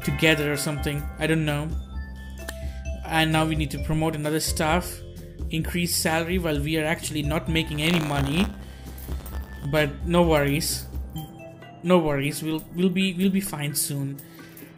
together or something. I don't know. And now we need to promote another staff increased salary while we are actually not making any money. But no worries. No worries. We'll we'll be we'll be fine soon.